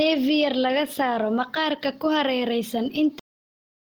nevi yar laga saaro, maqaarka ku hareeraysan inta